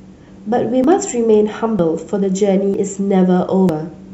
but we must remain humble for the journey is never over